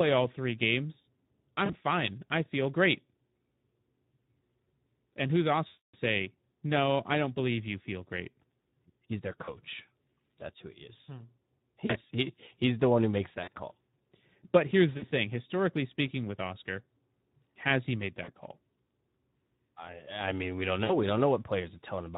play all three games. I'm fine. I feel great. And who's Oscar say, no, I don't believe you feel great? He's their coach. That's who he is. Hmm. He's right. he he's the one who makes that call. But here's the thing: historically speaking, with Oscar, has he made that call? I I mean, we don't know. We don't know what players are telling him